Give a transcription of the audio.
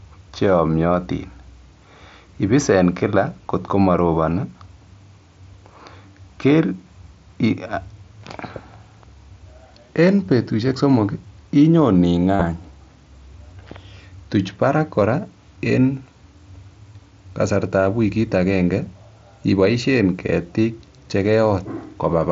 atya ibis eng betushek somok ing'any akitestai irib pkorut